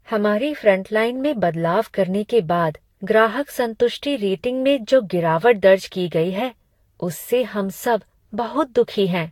हमारी फ्रंटलाइन में बदलाव करने के बाद ग्राहक संतुष्टि रेटिंग में जो गिरावट दर्ज की गई है उससे हम सब बहुत दुखी हैं।